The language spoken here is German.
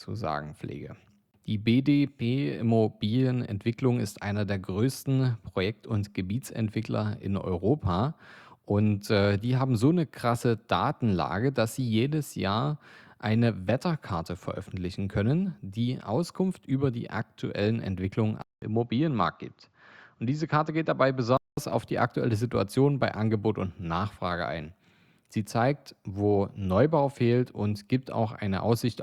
zu sagen pflege. Die BDP Immobilienentwicklung ist einer der größten Projekt- und Gebietsentwickler in Europa und äh, die haben so eine krasse Datenlage, dass sie jedes Jahr eine Wetterkarte veröffentlichen können, die Auskunft über die aktuellen Entwicklungen am Immobilienmarkt gibt. Und diese Karte geht dabei besonders auf die aktuelle Situation bei Angebot und Nachfrage ein. Sie zeigt, wo Neubau fehlt und gibt auch eine Aussicht